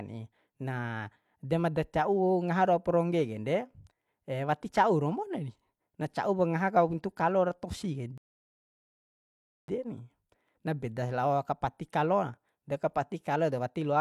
kani nah de ma daca'u ngaha ro'o prongge kande wati ca'u romo na ni naca'u pa ngaha kawuntu kalo ra tosik ede ni na bedas lao kapati kalo na de kpati kalo dewati loak